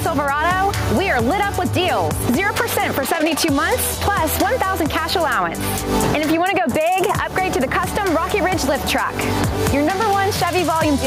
Silverado? We are lit up with deals. 0% for 72 months plus 1000 cash allowance. And if you want to go big, upgrade to the custom Rocky Ridge lift truck. Your number one Chevy volume